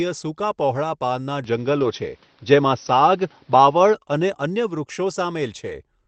સૂકા પહોળા પાનના જંગલો છે જેમાં સાગ, બાવળ અને અન્ય વૃક્ષો સામેલ છે.